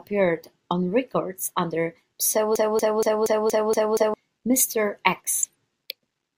appeared on records under pseudonyms, Mr X.